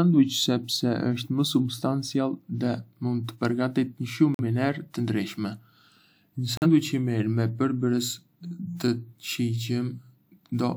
sanduiç sepse është më substancial dhe mund të përgatitet në shumë mënyra të ndryshme. Një sanduiç i mirë me përbërës të shijshëm do